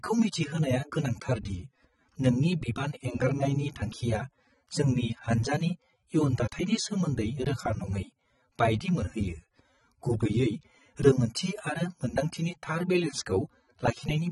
बेखौ मिथिहोनाया गोनांथार दि नोंनि बिबान एंगारनायनि थांखिआ जोंनि हानजानि इयुन दाथायनि सोमोन्दै रोखा नङै बायदि मोनहोयो, गुबैयै रोंमोन्थि आरो मोन्दांथिनि थार बेलेन्सखौ लाखिनायनि